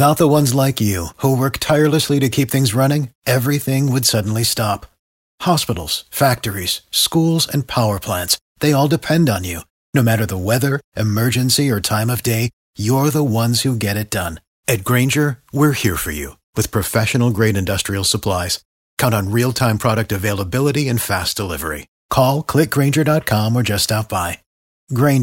Without the ones like you, who work tirelessly to keep things running, everything would suddenly stop. Hospitals, factories, schools, and power plants, they all depend on you. No matter the weather, emergency, or time of day, you're the ones who get it done. At Grainger, we're here for you with professional grade industrial supplies. Count on real time product availability and fast delivery. Call clickgrainger.com or just stop by. Grainger